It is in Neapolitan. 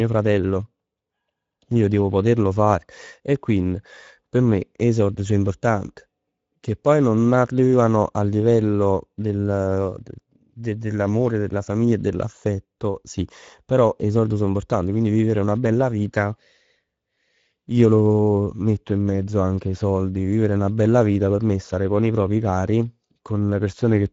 fratello, io devo poterlo fare. E quindi p' me 'e sord so important. Che poi non arrivano a livello del, dell'amore della famiglia e dell'affetto sì. Però 'e sord so importanti, quindi vivere 'na bella vita io lo lo metto in mezzo anche 'e sord. Vivere una bella vita per me è stare con i propri cari, con le persone che